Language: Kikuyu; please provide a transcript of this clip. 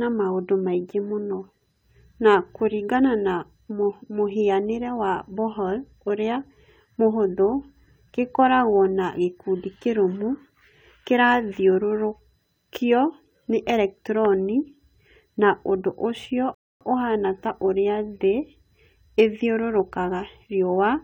na maũndũ maingĩ mũno, na kũringana na mũhianĩre wa Bohr ũrĩa mũhũthũ, kĩkoragwo na gikundi kĩrũmu kĩrathiũrũrũkio nĩ elektroni, na ũndũ ũcio ũhaana ta ũrĩa thĩ ithiũrũrũkaga riũa